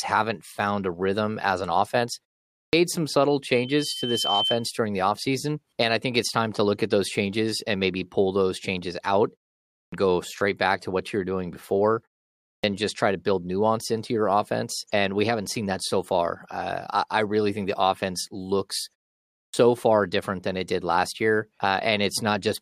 haven't found a rhythm as an offense. made some subtle changes to this offense during the offseason. And I think it's time to look at those changes and maybe pull those changes out go straight back to what you were doing before then just try to build nuance into your offense. And we haven't seen that so far. Uh, I, I really think the offense looks so far different than it did last year. Uh, and it's not just